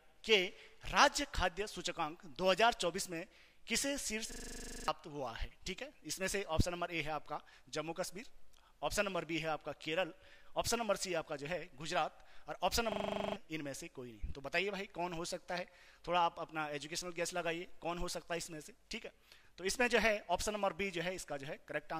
के राज्य खाद्य सूचकांक 2024 में किसे शीर्ष प्राप्त हुआ है ठीक है इसमें से ऑप्शन नंबर ए है आपका Jammu Kashmir option number B है आपका केरल ऑप्शन नंबर सी आपका जो है गुजरात और ऑप्शन नंबर इनमें से कोई नहीं तो बताइए भाई कौन हो सकता है थोड़ा आप अपना एजुकेशनल गैस लगाइए कौन हो सकता है इसमें से ठीक है तो इसमें जो है ऑप्शन नंबर बी जो है इसका जो है करेक्ट